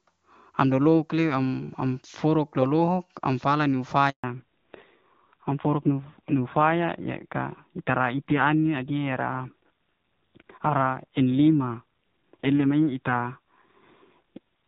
am lo'lohok le am'forok lo- lohok'ka ho am falak niuw faya, am forok ne faya ye ka eta'ra iti ai'nim ai di'ra, a'ra en'lima eli mey ita